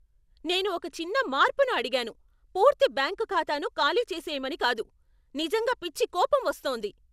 నేను ఒక చిన్న మార్పును అడిగాను, పూర్తి బ్యాంకు ఖాతాను ఖాళీచేసేయమని కాదు! నిజంగా పిచ్చి కోపం వస్తోంది.